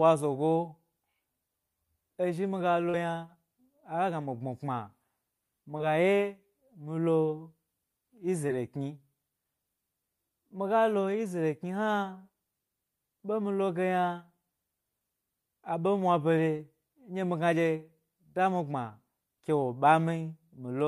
ɓwa zogo ezhi miga lo yna aga gbok gbok gna mi gbmi kpma mi ga ye mi lo isreal kni miga lo isreal kni hna ɓe mi lo ge yna aɓe mwa baare nɗye nugna dye miga lo